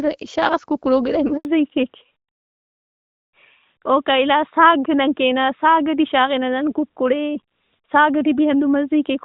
ئے شاغس ککڑ او گِڑا ئے مزہی کیک۔ اوکا علاوہ ساگ نن کہ ننا ساگ ئے بھی شاغنہ نن ککڑ ئے۔ ساگ ئٹی بھی ہندن مزہی کیک